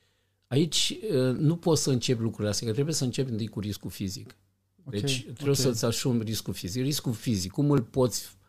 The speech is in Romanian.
Aici ă, nu poți să începi lucrurile astea, că trebuie să începi întâi cu riscul fizic. Okay, deci trebuie okay. să-ți asumi riscul fizic. Riscul fizic, cum îl poți